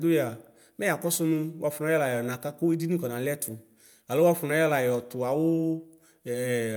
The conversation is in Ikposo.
dʋgɛa mɛ yakɔsʋ nʋ wakɔnayɛ lakakakʋ edini akɔnaliɛtʋ alo wafɔnayɔɛ la natʋ awʋ ɛzɔ